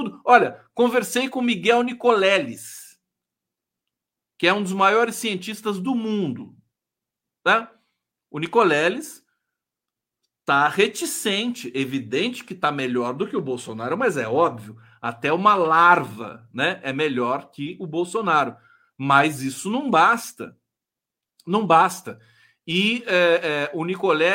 tudo. Olha, conversei com Miguel Nicoleles, que é um dos maiores cientistas do mundo, tá? O Nicoleles tá reticente, evidente que tá melhor do que o Bolsonaro, mas é óbvio, até uma larva, né, é melhor que o Bolsonaro. Mas isso não basta, não basta. E é, é, o Nicoleles